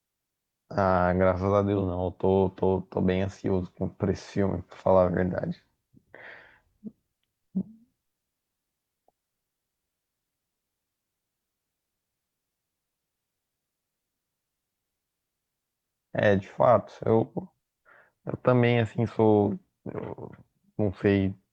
Ah, graças a Deus não. Eu tô, tô, tô bem ansioso com- por esse filme, pra falar a verdade. É, de fato, eu, eu também, assim, sou. Eu não sei